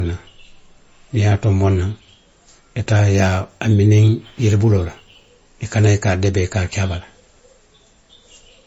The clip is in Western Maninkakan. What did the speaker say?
naŋ. Niŋ i ye a tonboŋ naŋ, i ye taa i ye a miniŋ yiri buloo la, i ka naa i ka a debe i ka a ke a bala.